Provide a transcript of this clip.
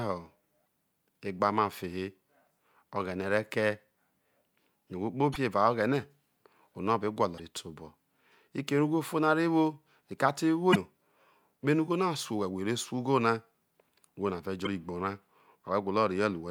ho̱ egba mai fe hei oghene re̱ ke̱ yo̱ ohwo kpobino fi evaho̱ o̱ghene oho o be gwolo re tei obio̱ fiki ere ugho fo mo̱ a re̱ wo reko̱ a te woi no kpeno ugho na su owhe̱ whe re su ugho na ve jo on gbo ra oware no̱ whe̱ gwolo ro whe̱ re̱ rehie